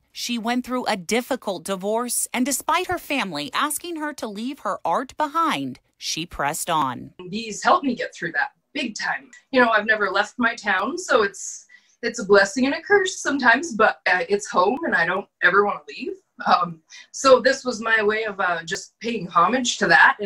She went through a difficult divorce, and despite her family asking her to leave her art behind, she pressed on. These helped me get through that big time. You know, I've never left my town, so it's it's a blessing and a curse sometimes, but uh, it's home and I don't ever want to leave. Um, so this was my way of uh, just paying homage to that. And